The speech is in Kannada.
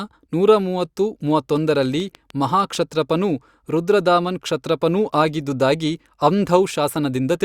ನೂರಮೂವತ್ತು-ಮೂವತ್ತೊಂದರಲ್ಲಿ ಮಹಾಕ್ಷತ್ರಪನೂ ರುದ್ರದಾಮನ್ ಕ್ಷತ್ರಪನೂ ಆಗಿದ್ದುದಾಗಿ ಅಂಧೌ ಶಾಸನದಿಂದ